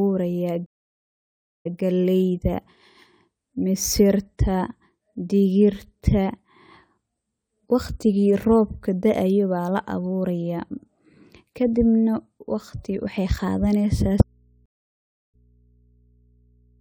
awurayaa, galleyda, misirta, digirta. Waqtigii robka da'ayo baa la awurayaa kadibna waqti waxey qadaneysaa